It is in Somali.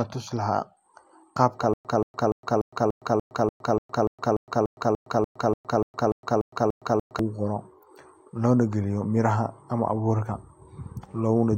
na tusi laha qaabka ogu xiro logu loona galiyo miraha ama abuurka looguna